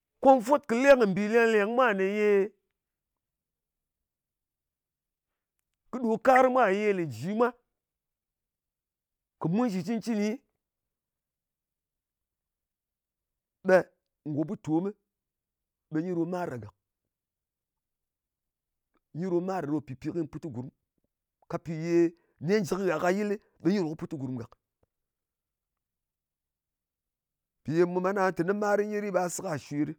Kom fwot kɨ mbì leng-lèng mwa ne ye, kɨ ɗo kar mwà ye le ji mwa, kɨ mun shɨ cɨncɨni, ɓe ngò butomɨ nyi ɗo mar ɗa gàk. Nyi ɗo mar ɗa ɗo pɨpi kɨy put kɨ gurm. Ka pi ye nen jɨ kɨ gha ka yɨlɨ, ɓe nyi ɗo kɨ put kɨ gurm gàk. Mpì ye mù màn aha teni marɨ nyet ɗɨ, ɓa se kà shwe ɗɨ.